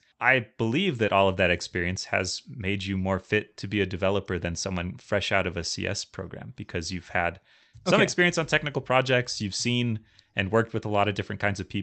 I believe that all of that experience has made you more fit to be a developer than someone fresh out of a CS program because you've had some okay. experience on technical projects, you've seen and worked with a lot of different kinds of